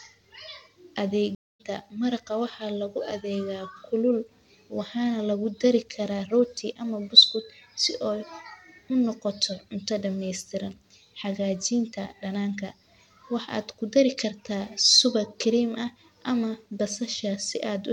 Adegyeynta maraqa waxaa lagu adeega kulul waxaana lagudari kara roti ama buskud si ay u noqoto cunta dhameystiran hagajinta dananka waxaad kudari karta subag cream ah ama basasha si aad u